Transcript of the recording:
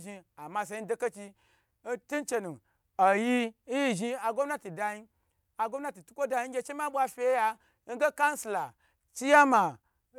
zhni amaseyi dekachi ntunchenu oyi nyi zhni gomanti dayin a gomnati tukwo da ngye shi ma bwa feyi can silar, chiaima,